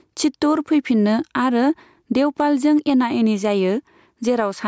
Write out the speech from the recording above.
चित्तौड़ फैफिनो आरो देवपालजों एना एनि जायो, जेराव